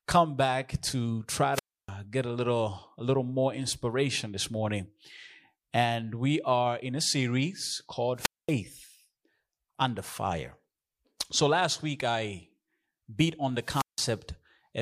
come back to try to get a little a little more inspiration this morning. And we are in a series called Faith Under Fire. So last week I beat on the concept of